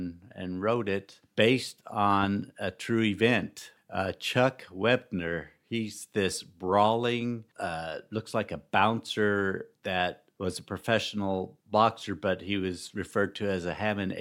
and and wrote it based on a true event. Uh, Chuck Wepner He's this brawling, uh, looks like a bouncer that was a professional boxer, but he was referred to as a